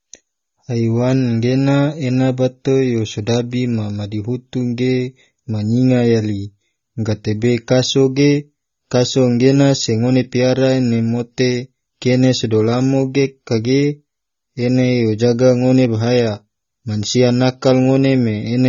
Haiwan gena ena yo sodabi ena ma madihutu ge manyinga yali gatebe kaso ge, kaso anggena se ngone piara mote kene sado lamo ge kage, ene yo jaga ngom bahaya mansia nakal ngone me ene